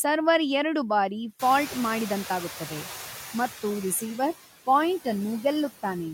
Server ಎರಡು ಬಾರಿ fault ಮಾಡಿದಂತಾಗುತ್ತದೆ ಮತ್ತು ರಿಸೀವರ್‌ ಪಾಯಿಂಟ್‌ ಅನ್ನು ಗೆಲ್ಲುತ್ತಾನೆ.